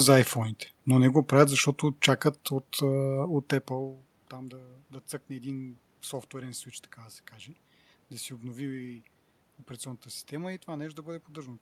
за iPhone-ите. Но не го правят, защото чакат от, от Apple там да, да цъкне един софтуерен switch, така да се каже, да си обнови операционната система и това нещо да бъде поддържано.